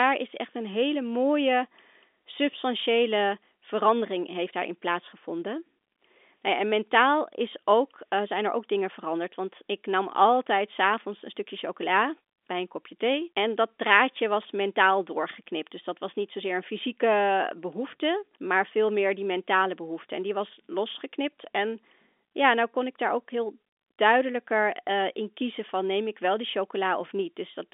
daar is echt een hele mooie, substantiële verandering heeft daarin plaatsgevonden. Nou ja, en mentaal is ook, eh, zijn er ook dingen veranderd. Want ik nam altijd s'avonds een stukje chocola bij een kopje thee. En dat draadje was mentaal doorgeknipt. Dus dat was niet zozeer een fysieke behoefte, maar veel meer die mentale behoefte. En die was losgeknipt. En ja, nou kon ik daar ook heel duidelijker eh, in kiezen van neem ik wel die chocola of niet. Dus dat,